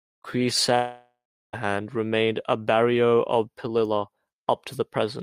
Quisao, hand, remained a barrio of Pililla up to the present.